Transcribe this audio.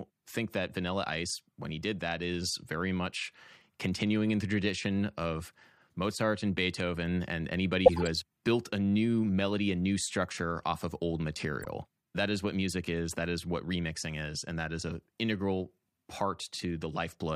think that Vanilla Ice, when he did that, is very much continuing in the tradition of Mozart and Beethoven and anybody who has built a new melody, a new structure off of old material. That is what music is, that is what remixing is, and that is an integral part to the lifeblood